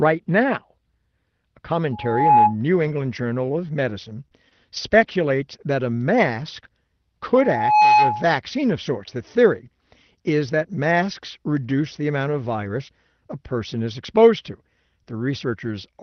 right now a commentary in the new england journal of medicine speculates that a mask could act as a vaccine of sorts. The theory is that masks reduce the amount of virus a person is exposed to. The researchers